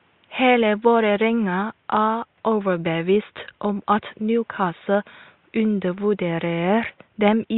Hele Vålerenga er overbevist om at Newcastle undervurderer dem i